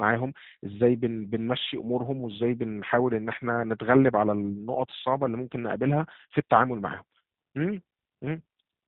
معاهم ازاي بن بنمشي امورهم وازاي بنحاول ان احنا نتغلب على النقط الصعبه اللي ممكن نقابلها في التعامل معاهم امم امم